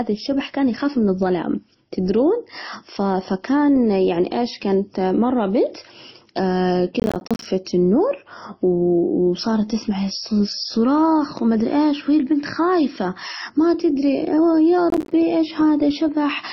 الشبح كان يخاف من الظلام، تدرون؟ ف فكان يعني إيش، كانت مرة بنت كذا طفت النور وصارت تسمع الصراخ وما أدري إيش، وهي البنت خايفة ما تدري، أوه يا ربي إيش هذا؟ شبح